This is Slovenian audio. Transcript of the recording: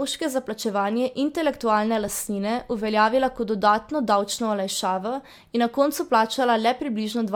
stroške za plačevanje intelektualne lastnine uveljavila kot dodatno davčno olajšavo in na koncu plačala le približno